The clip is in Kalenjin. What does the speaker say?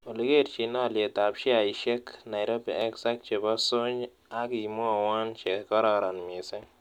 Olly kerchin alyetap sheaisiekap nairobi x ak che po sony ak imwawon che kararon miisng'